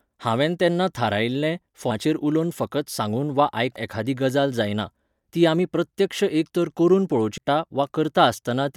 हांवेन तेन्ना थारायिल्लें, फोनाचेर उलोवन फकत सांगून वा आयकून एखादी गजाल जायना. ती आमी प्रत्यक्ष एक तर करून पळोवची पडटा वा करता आसतना